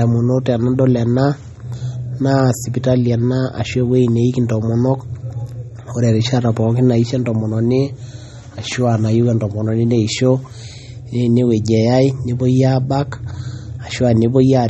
idamunot tenadol ena, naa sipitali ena ashu aa ewueji neiki inntomonok. ore erishata pookin naisho entomononi, ashu aa nayieu entomoni neisho, naa ene wueji eyae nepuoi aabak, ashu aa nepuoi aaret